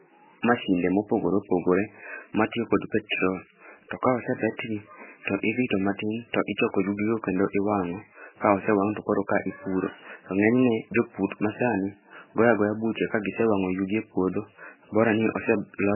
mashinde mopogore opogore, ma tiyo kod petrol, to ka osebetgi to irito matin to ichoko yugigo kendo iwang'o, ka osewang' koroka ipuro to ng'enyne jopur masani goyo agoya buche ka gisewang'o yugi e puodho, borani oselose